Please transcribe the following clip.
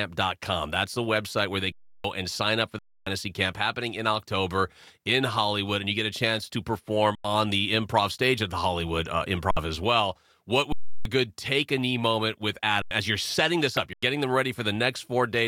That's the website where they go and sign up for fantasy camp happening in October in Hollywood, and you get a chance to perform on the improv stage at the Hollywood uh, Improv as well. What good take a knee moment with Adam as you're setting this up? You're getting them ready for the next four days